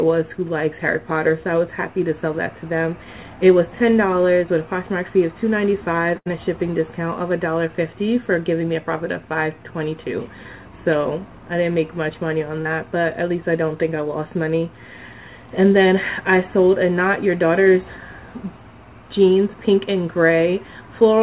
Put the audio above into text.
was who likes Harry Potter. So I was happy to sell that to them. It was $10 with a Poshmark fee of $2.95 and a shipping discount of $1.50 for giving me a profit of $5.22. So I didn't make much money on that, but at least I don't think I lost money. And then I sold a Not Your Daughter's jeans, pink and gray, floral